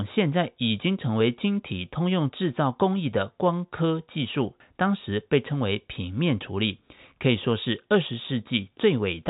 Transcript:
现在已经成为晶体通用制造工艺的光刻技术，当时被称为平面处理，可以说是二十世纪最伟